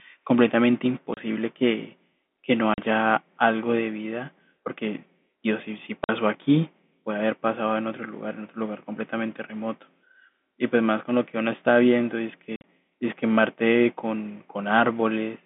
completamente imposible que que no haya algo de vida, porque Dios, si, si pasó aquí, puede haber pasado en otro lugar, en otro lugar completamente remoto. Y pues más con lo que uno está viendo, es que, es que Marte con, con árboles,